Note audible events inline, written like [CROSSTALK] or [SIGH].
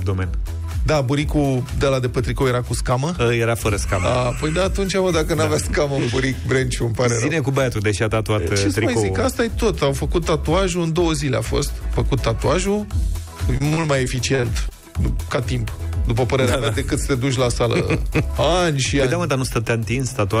abdomen. Da, buricul de la de pătricou era cu scamă? Ă, era fără scamă. A, păi da, atunci, mă, dacă n-avea da. scamă un buric, Brenciu, îmi pare Zine rău. cu băiatul, deși a tatuat Ce tricou. mai zic, asta e tot. Am făcut tatuajul, în două zile a fost făcut tatuajul, e mult mai eficient ca timp după părerea da, mea, da. decât să te duci la sală [LAUGHS] ani și păi ani. da, mă, dar nu stătea întins tatuajul?